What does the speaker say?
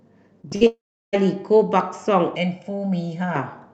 J Sali Koh Buck Song and Foo Mee Har